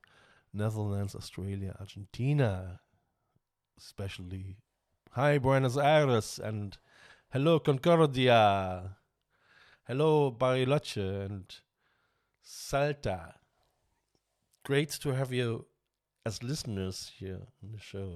Netherlands, Australia, Argentina, especially. Hi, Buenos Aires, and hello, Concordia. Hello, Bariloche, and Salta. Great to have you as listeners here on the show